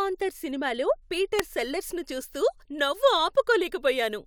Panther సినిమాలో Peter సెల్లర్స్ను చూస్తూ నవ్వు ఆపుకోలేకపోయాను.